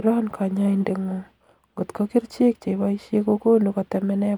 Iron kanyaindet ngu�ng kotko kerchek cheiboishe kokonu kotemenee